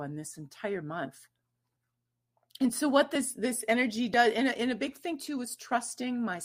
this entire month. And so what this this energy does and a, and a big thing too was trusting